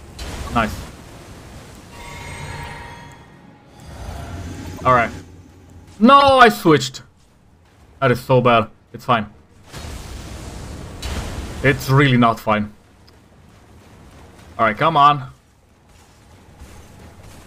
Nice. Alright. No, I switched. That is so bad. It's fine. It's really not fine. Alright, come on.